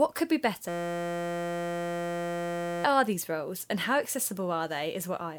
What could be better, are these roles and how accessible are they, is what I